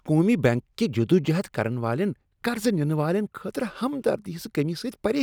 قومی بینک کہ جدوجہد کرن والین قرض نِنہٕ والین خٲطرٕ ہمدردی ہنٛز کٔمی سۭتۍ